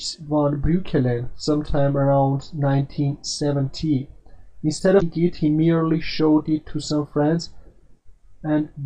van Breukelen sometime around 1970. Instead it, he merely showed it to some friends, and